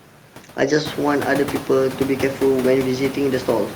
I just want other people to be careful when visiting this stall